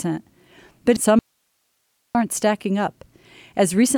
But some aren't stacking up. As recently